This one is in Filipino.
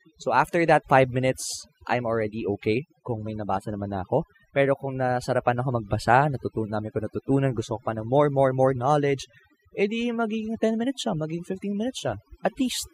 So after that 5 minutes, I'm already okay kung may nabasa naman na ako. Pero kung nasarapan ako magbasa, natutunan namin ko natutunan, gusto ko pa ng more, more, more knowledge, edi magiging 10 minutes siya, magiging 15 minutes siya. At least,